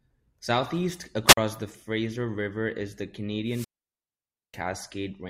Southeast across the Fraser River is the Canadian Cascade